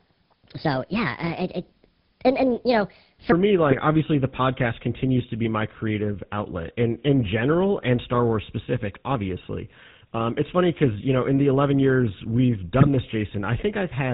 so yeah uh, it, it, and and you know for me like obviously the podcast continues to be my creative outlet in in general and star wars specific obviously um, it's funny because you know in the 11 years we've done this jason i think i've had